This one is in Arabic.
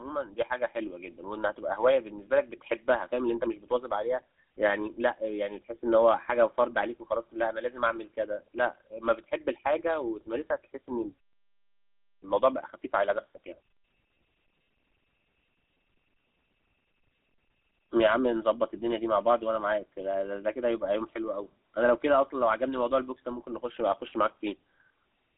عموما دي حاجه حلوه جدا وانها تبقى هوايه بالنسبه لك بتحبها فاهم اللي انت مش بتواظب عليها يعني لا آه، يعني تحس ان هو حاجه فرض عليك وخلاص لا انا لازم اعمل كده لا ما بتحب الحاجه وتمارسها تحس ان الموضوع بقى خفيف على نفسك يعني يا عم نظبط الدنيا دي مع بعض وانا معاك ده, ده, ده كده يبقى يوم حلو قوي انا لو كده اصلا لو عجبني موضوع البوكس ده ممكن نخش بقى اخش معاك فيه